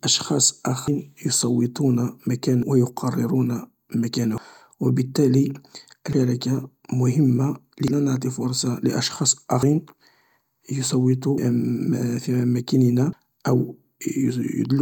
لأشخاص آخرين يصوتون مكانه و يقررون مكانه و بالتالي المشاركة مهمة لكي لا نعطي فرصة لأشخاص آخرين يصوتوا في أماكننا أو يدلون